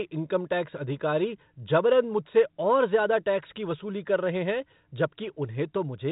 income tax अधिकारी जबरन मुझसे और ज़्यादा टैक्स की वसूली कर रहे हैं, जबकि उन्हें तो मुझे